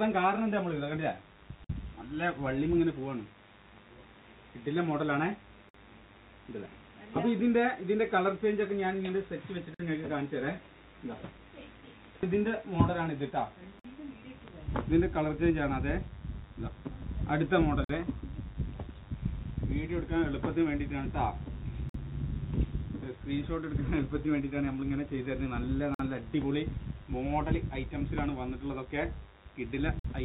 കാരണം ഉണ്ട് നമ്മൾ ഇതാ കണ്ടില്ല നല്ല വള്ളിയും ഇങ്ങനെ പോവാണ് ഇട്ടില്ല മോഡലാണേ ഇട്ടില്ല അപ്പൊ ഇതിന്റെ ഇതിന്റെ കളർ ചേഞ്ച് ഒക്കെ ഞാൻ ഇങ്ങനെ സെറ്റ് വെച്ചിട്ട് നിങ്ങൾക്ക് കാണിച്ചു തരാം ഇതിന്റെ മോഡലാണ് ഇത് കേട്ടോ ഇതിന്റെ കളർ ചേഞ്ച് ആണ് അതെ അടുത്ത മോഡല് വീഡിയോ എടുക്കാൻ എളുപ്പത്തിന് വേണ്ടിയിട്ടാണ് കേട്ടോ സ്ക്രീൻഷോട്ട് എടുക്കാൻ എളുപ്പത്തിന് വേണ്ടിയിട്ടാണ് നമ്മളിങ്ങനെ ചെയ്തു തരുന്നത് നല്ല നല്ല അടിപൊളി മോഡൽ ഐറ്റംസിലാണ് വന്നിട്ടുള്ളതൊക്കെ കിഡില ഐറ്റംസ്